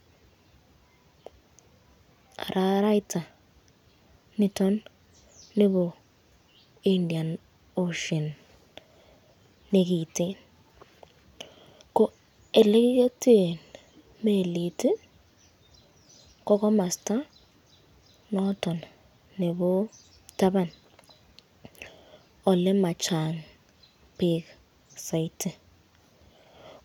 araraita niton nebo Indian ocean nemiten ,ko elekiketen melit ko komasta nebo taban olemachang bek saiti,